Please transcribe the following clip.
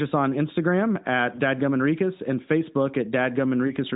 us on Instagram at Dadgum Enriquez and Facebook at Dadgum Enriquez